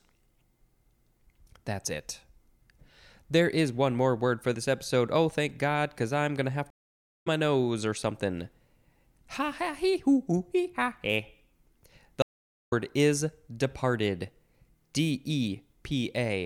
That's it. There is one more word for this episode. Oh, thank God, because I'm going to have my nose or something. Ha ha hee hoo hoo hee ha he. The word is departed. D E P A